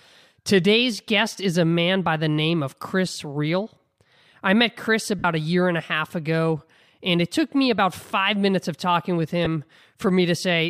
Today's guest is a man by the name of Chris Reel. I met Chris about a year and a half ago, and it took me about five minutes of talking with him for me to say,